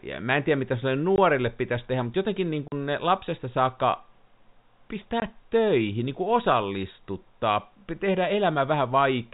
ja mä en tiedä mitä sille nuorille pitäisi tehdä, mutta jotenkin niin kuin ne lapsesta saakka pistää töihin, niin kuin osallistuttaa, tehdä elämä vähän vaikeammaksi,